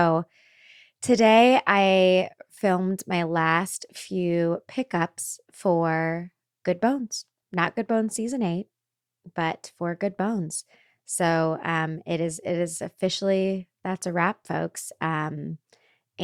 today I filmed my last few pickups for Good Bones. Not Good Bones season eight, but for Good Bones. So um, it is it is officially that's a wrap, folks. Um,